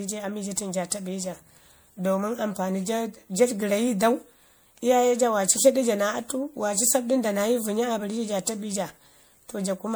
ja i ami ja tən ja ta bi ja domin ampani "ja ja" gərayi dau, iyaye ja waaci tlatla ja naa atu, maaci sabɗun da nayi vənya aabari ja ja to bi ja. Toja kuma